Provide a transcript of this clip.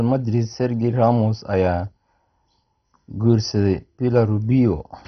Madrid Sergei Ramos ayaa guursaday Pilar Rubio